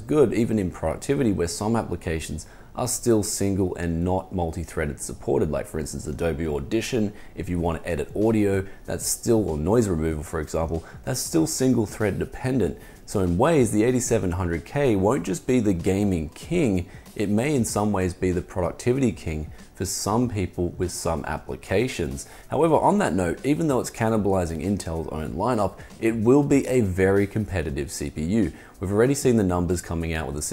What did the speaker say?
good, even in productivity, where some applications are still single and not multi-threaded supported. Like for instance, Adobe Audition, if you want to edit audio, that's still, or noise removal, for example, that's still single thread dependent. So in ways, the 8700K won't just be the gaming king, it may in some ways be the productivity king for some people with some applications. However, on that note, even though it's cannibalizing Intel's own lineup, it will be a very competitive CPU. We've already seen the numbers coming out with the